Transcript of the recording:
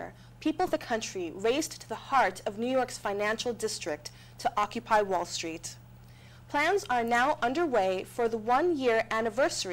people country raced to the heart of New York's financial district to occupy Wall Street. Plans are now underway for the one-year anniversary